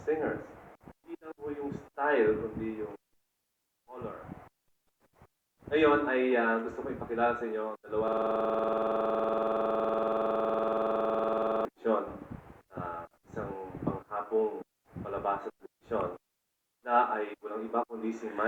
singers? Hindi lang po yung style, kundi yung color. Ngayon ay uh, gusto ko ipakilala sa inyo dalawa telebisyon. Uh, isang panghapong palabas sa telebisyon na ay walang iba kundi si